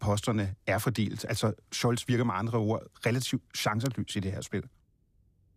posterne er fordelt. Altså Scholz virker med andre ord relativt chancerløs i det her spil.